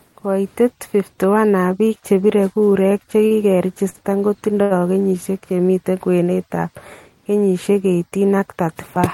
Kaitetab 51 ab biik chebire kureet chekikirechestaan kotindo kenyisiek chemite kwenetab kenyisiek 18 ak 35